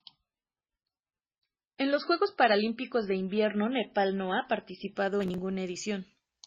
En los Juegos Paralímpicos de Invierno Nepal no ha participado en ninguna edición.